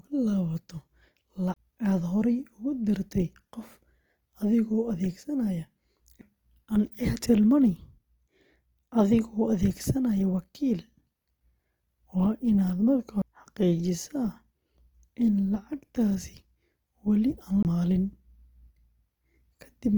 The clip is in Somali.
uga laabato aad horey ugu dirtay qof adigoo adeegsanaya and Airtel Money adigoo adeegsanaya wakiil, waa inaad marka xaqiijisaa in lacagtaasi wali aan isticmaalin, kadibna